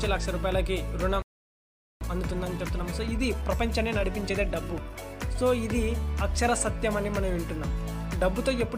లక్ష రూపాయలకి రుణం అందుతుందని చెప్తున్నాం సో ఇది ప్రపంచాన్ని నడిపించేదే డబ్బు సో ఇది అక్షర సత్యం అని మనం వింటున్నాం డబ్బుతో ఎప్పుడు